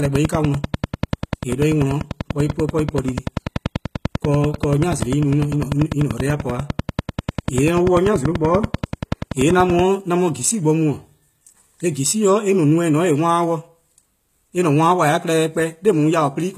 klehkpeh en ka worn, :yee' 'de en 'worn 'de en po dii-deh+. :kaa 'yalih'-a no en-' 'dle-a po-a. :yee' :mor 'on 'wluh 'de 'yaih bo :yee' 'an mu 'de :jili' bo mu. :yee' :jili' no neme: :eh 'wan-dih, eh dih 'wan-a klehkpeh 'de yau plu+